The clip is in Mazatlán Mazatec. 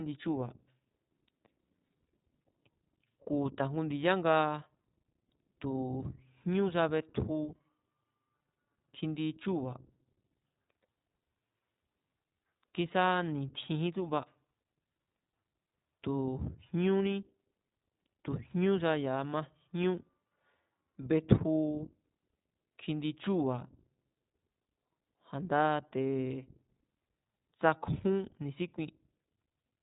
kjíndi chúu̱ba̱, ku̱ ta̱jngi ndi̱ya nga tu̱ jñusa betju kjindi chúu̱ba̱, kísa ni̱tjinjín tsúba̱ tu̱ jñúní, tu̱ jñúsa ya̱a majñú betju kjindi chúu̱ba̱. Ja̱nda te̱ tsakjún ni̱síkui